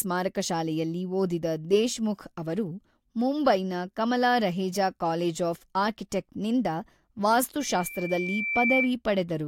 ಸ್ಮಾರಕ ಶಾಲೆಯಲ್ಲಿ ಓದಿದ ದೇಶ್‌ಮುಖ್ ಅವರು ಮುಂಬೈನ Kamala Raheja college of architecture ನಿಂದ ವಾಸ್ತುಶಾಸ್ತ್ರದಲ್ಲಿ ಪದವಿ ಪಡೆದರು.